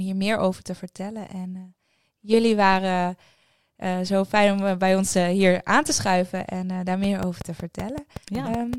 hier meer over te vertellen. En eh, jullie waren eh, zo fijn om bij ons hier aan te schuiven en daar meer over te vertellen. Ja. Ehm,